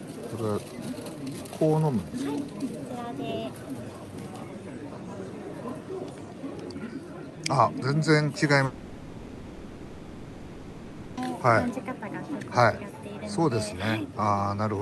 これこう飲むんですはいこちらであ全然違いはいはいそうですね、はい、ああなるほ